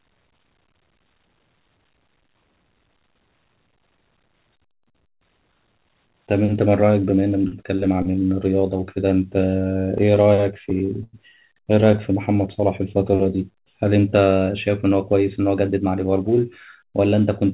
طب انت من رايك بما اننا بنتكلم عن الرياضه وكده انت ايه رايك في ايه رايك في محمد صلاح الفتره دي هل انت شايف ان هو كويس ان هو جدد مع ليفربول ولا انت كنت